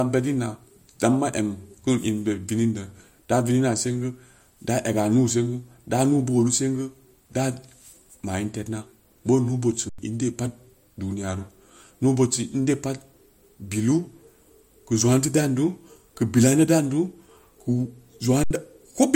lam beddin na, kamma em kim in bid vinin beya da vinina sengu, da ega nuu senga, daa nuu-booru sengu, ddaa ma’ in tednna boo naa-bood sim in dee pad duniya roo, nuu-bood sin in dee pad bilu, keu zangna n teu dan du, keu bila n teu daan du, keu zangna ta, ko